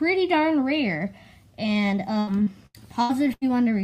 pretty darn rare. And, um, Pause it if you want to